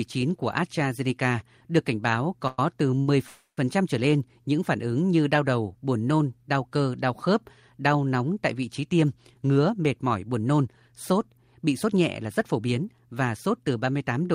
COVID-19 của AstraZeneca được cảnh báo có từ 10% trở lên những phản ứng như đau đầu, buồn nôn, đau cơ, đau khớp, đau nóng tại vị trí tiêm, ngứa, mệt mỏi, buồn nôn, sốt, bị sốt nhẹ là rất phổ biến và sốt từ 38 độ